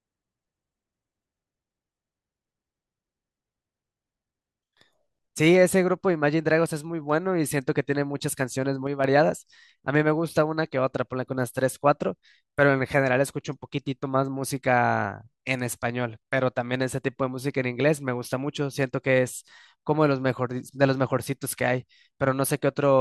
Sí, ese grupo Imagine Dragons es muy bueno y siento que tiene muchas canciones muy variadas. A mí me gusta una que otra, ponle que unas tres, cuatro, pero en general escucho un poquitito más música en español, pero también ese tipo de música en inglés me gusta mucho, siento que es como de los mejor, de los mejorcitos que hay, pero no sé qué otro,